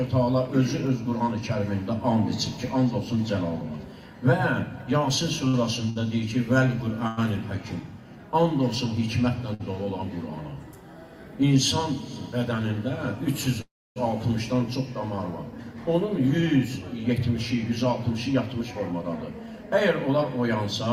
Teala özü öz Qur'an-ı Kərimində and içib ki, and olsun cəlalıma. Və Yasin surasında deyir ki, vəl Qur'an-ül həkim, and olsun hikmətlə dolu olan Qur'ana insan bədənində 360-dan çox damar var. Onun 170-i, 160-ı yatmış formadadır. Əgər onlar oyansa,